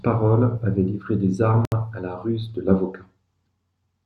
parole avait livré des armes à la ruse de l'avocat.